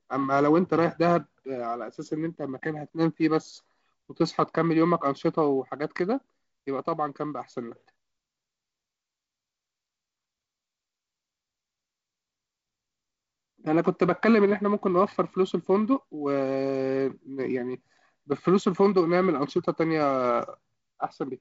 اما لو انت رايح دهب آه، على اساس ان انت مكان هتنام فيه بس وتصحى تكمل يومك انشطه وحاجات كده يبقى طبعا كامب احسن لك يعني انا كنت بتكلم ان احنا ممكن نوفر فلوس الفندق و يعني بفلوس الفندق نعمل انشطه تانية احسن